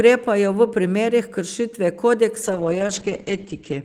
ukrepajo v primerih kršitve kodeksa vojaške etike.